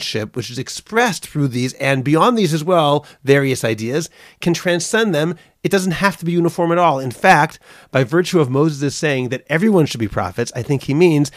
which is expressed through these and beyond these as well, various ideas, can transcend them it doesn't have to be uniform at all. In fact, by virtue of Moses saying that everyone should be prophets, I think he means